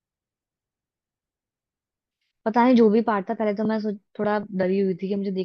पता नहीं जो भी पार्ट था पहले तो मैं सोच थोड़ा डरी हुई थी कि मुझे